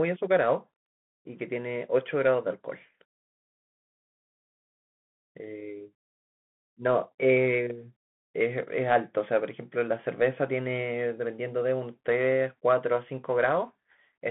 azucarado y que tiene 8 grados de alcohol. Eh, no, eh, es, es alto, o sea, por ejemplo, la cerveza tiene, dependiendo de un 3 4 a 5 grados,